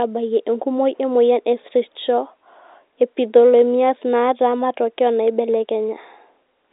abakie enkumoi emoyia e Strichoepitheliomas, naata matokeo naibelekenya.